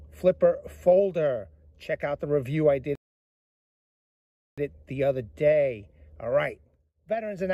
flipper folder. Check out the review. I did it the other day. All right. Veterans and